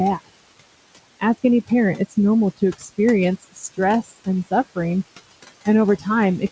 dad. Ask any parent, it's normal to experience stress and suffering and over time, it